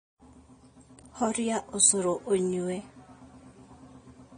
Horia ũcũrũũyũnyue